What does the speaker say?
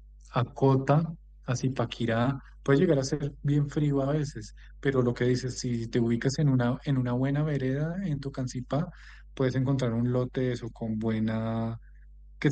a Cota, a Zipaquirá, puede llegar a ser bien frío a veces, pero lo que dices, si te ubicas en una, en una buena vereda en Tocancipá, puedes encontrar un lote de eso con buena que